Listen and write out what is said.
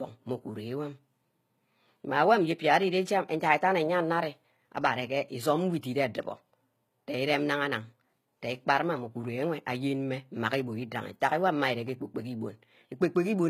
buuk mmeh uguru wor, mma wor ibiam ire jam, ada-don ayeaha arear imagee izome nwi idit edubor der erem-naga nag den ikeaga anu uguru enwe ayen meh mma gee iban owidagi, dawor ari ire gee ebubugi ibon, ebu bugi ibon